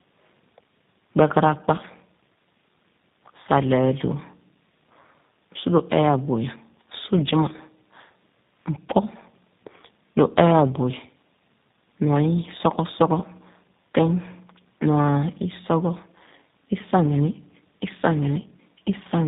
gbagaraa akpa sah lɛɛ lōō. M’su lō ee abu’e, lō eera sah ē buɛra, gbagaraa akpa sah lɛɛ lōō. M’su lō ee abu’e, m’su zumah, m’kpor lō ee abu’e nua i sɔgɔ sɔgɔ, tēng nua i sɔgo, i sagini, isagini, isagini,